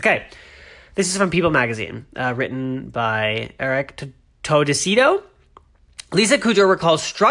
Okay. This is from People Magazine, uh, written by Eric T- Todesito. Lisa Kudrow recalls struggling